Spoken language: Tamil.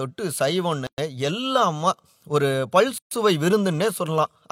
தொட்டு சைவன்னு எல்லாமே ஒரு பல்சுவை விருந்துன்னே சொல்லலாம்